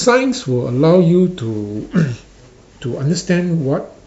science will allow you to to understand what